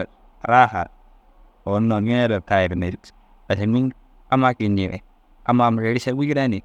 rahar owor numa meeler tayir nerg. Ašam înni amma gii ñii ni amma mire šeguwere ni